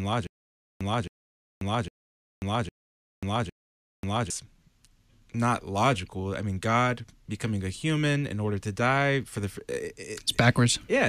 is not logical. I mean, God becoming a human in order to die for the it, it's backwards. Yeah,